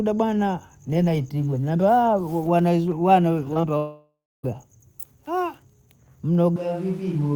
yuda bwana mi naitigwa mwambia wana wambia muoga mloga vipi hu mpome